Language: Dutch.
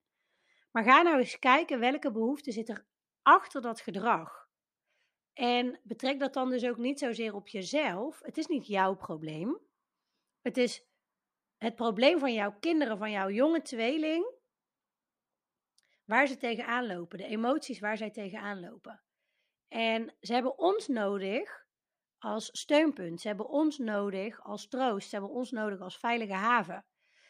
Maar ga nou eens kijken welke behoefte zit er achter dat gedrag. En betrek dat dan dus ook niet zozeer op jezelf. Het is niet jouw probleem. Het is het probleem van jouw kinderen, van jouw jonge tweeling. Waar ze tegenaan lopen, de emoties waar zij tegenaan lopen. En ze hebben ons nodig als steunpunt. Ze hebben ons nodig als troost. Ze hebben ons nodig als veilige haven.